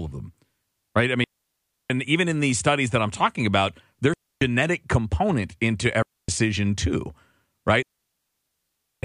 of them? Right? I mean, and even in these studies that I'm talking about, there's genetic component into every decision too, right?